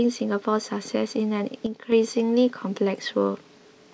Singapore's success in an increasingly complex world